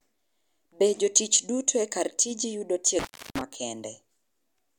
Be jotich duto e kar tiji yudo tiegruok makende?